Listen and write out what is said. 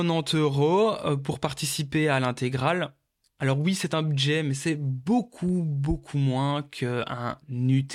euros euh, pour participer à l'intégrale. Alors oui, c'est un budget, mais c'est beaucoup, beaucoup moins qu'un UTMB.